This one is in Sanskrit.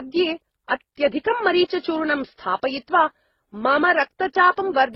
खाद्ये अत्यधिकं मरिचचूर्णं स्थापयित्वा मम रक्तचापं